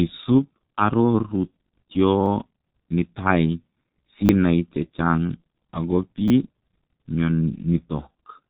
Isuuup arorutyoo nitai sinai chechang akopii mionitook